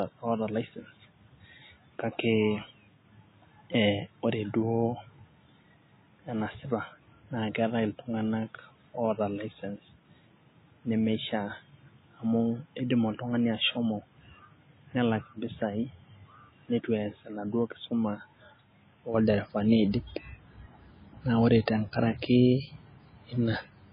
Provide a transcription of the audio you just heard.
loota license kake, ee ore duoo enasipa naakeetae iltunganak oota license nemishaa. amu idim oltungani ashomo nelak mpisai, neitu ees endauoo kisuma oolderefani aidip. naa ore tenkaraki, ina.